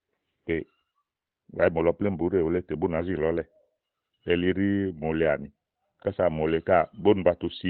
tè kaɖi mòoni ìŋò wú màaɖu bùú ɖe wúlé tè bú nàá zi làa ɔ̀lɛ̀ elí ɖí mòole àni, kása mòole káà búni batu si